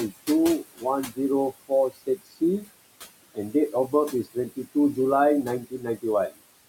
two one zero four six C and date of birth is twenty two July nineteen ninety one